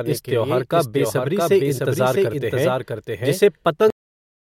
के लिए इस त्योहार का बेसब्री से इंतजार करते हैं, जिसे 'पतंग'